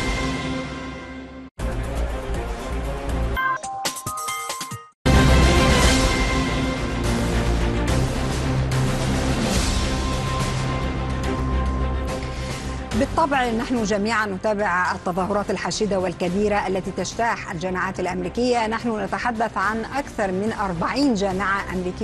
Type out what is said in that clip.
بالطبع نحن جميعا نتابع التظاهرات الحشيده والكبيرة التي تجتاح الجامعات الأمريكية نحن نتحدث عن أكثر من 40 جامعة أمريكية